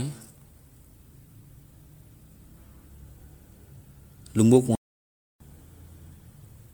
lumo kɔŋɛ,